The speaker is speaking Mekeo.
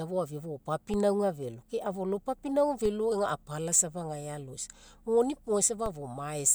foafia fopapinauga felo, ke afolopapinauga felo ega apala safa gae aloisai moni puogai ago mae